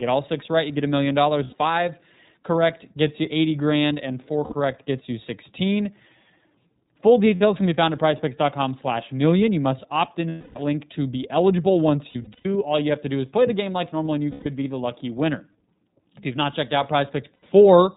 get all six right, you get a million dollars. Five correct gets you 80 grand, and four correct gets you 16. Full details can be found at prizepicks.com slash million. You must opt in link to be eligible. Once you do, all you have to do is play the game like normal and you could be the lucky winner. If you've not checked out Prize Picks before,